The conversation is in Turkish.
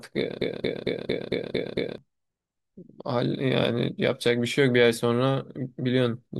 e, Hal, yani yapacak bir şey yok. Bir ay sonra biliyorsun